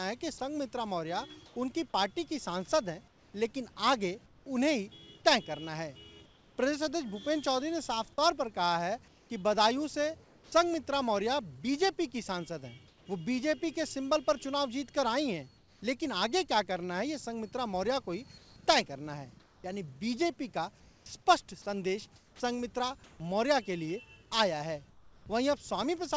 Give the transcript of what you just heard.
है कि मित्रा मौर्य उनकी पार्टी की सांसद हैं लेकिन आगे उन्हें ही तय करना है प्रदेश अध्यक्ष भूपेन्द्र चौधरी ने साफ तौर पर कहा है कि बदायूं से मित्रा मौर्य बीजेपी की सांसद हैं वो बीजेपी के सिंबल पर चुनाव जीत कर आई हैं लेकिन आगे क्या करना है ये मित्रा मौर्य को ही तय करना है यानी बीजेपी का स्पष्ट संदेश मित्रा मौर्य के लिए आया है वहीं अब स्वामी प्रसाद